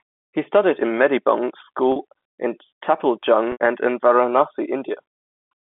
He studied in Medibung School in Taplejung and in Varanasi, India.